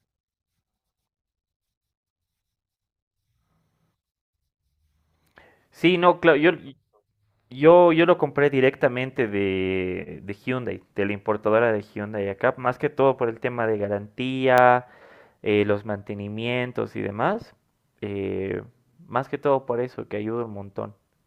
Sí, no, claro, yo, Yo, yo lo compré directamente de, de Hyundai, de la importadora de Hyundai acá, más que todo por el tema de garantía, eh, los mantenimientos y demás. eh, más que todo por eso, que ayuda un montón,